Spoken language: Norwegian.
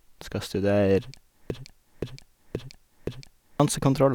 Skal studere balansekontroll